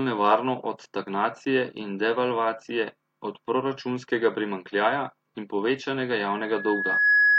nevarno od stagnacije in devalvacije, od proračunskega primanjkljaja in povečanega javnega dolga.